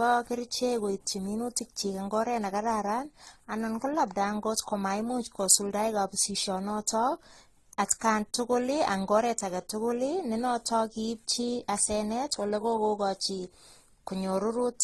kerichek koityi minutik chi eng oret ne kararan anan ko labda angot komaimuch kosuldae kapisisionotok atkan tugul eng oret age tugul nenoto kiipchi asenet ole kokochi konyor rurutik